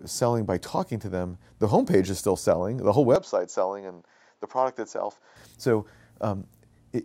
selling by talking to them, the homepage is still selling, the whole website selling, and the product itself. So. Um, it,